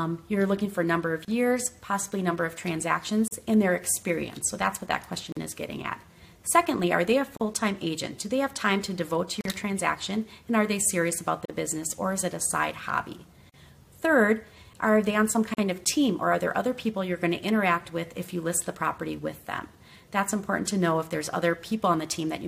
Um, you're looking for number of years, possibly number of transactions, and their experience. So that's what that question is getting at. Secondly, are they a full time agent? Do they have time to devote to your transaction? And are they serious about the business or is it a side hobby? Third, are they on some kind of team or are there other people you're going to interact with if you list the property with them? That's important to know if there's other people on the team that you